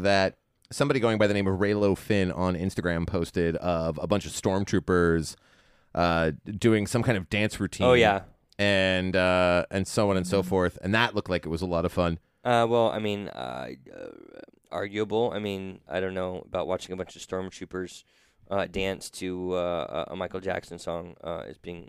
that somebody going by the name of Raylo Finn on Instagram posted of a bunch of stormtroopers uh, doing some kind of dance routine. Oh yeah, and uh, and so on and so mm-hmm. forth. And that looked like it was a lot of fun. Uh, well, I mean, uh, uh, arguable. I mean, I don't know about watching a bunch of stormtroopers uh, dance to uh, a Michael Jackson song uh, as being